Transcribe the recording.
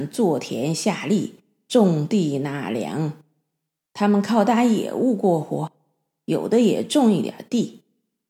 坐田下力种地纳粮，他们靠打野物过活，有的也种一点地，